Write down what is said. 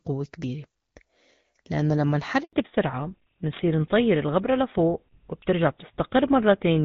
قوّة كبيرة لإنّو لمّا نحرّك بسرعة منصير انطيّر الغبرة لفوق وبترجع بتستقر مرّة تانية